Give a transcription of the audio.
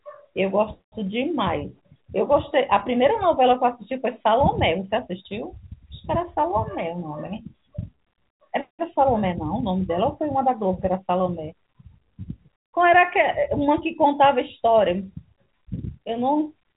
Eu gosto demais. Eu gostei. A primeira novela que eu assisti foi Salomé. Você assistiu? Acho que era Salomé o nome. Era Salomé, não, o nome dela, ou foi uma da Globo que era Salomé? Qual era que, uma que contava história? Eu não,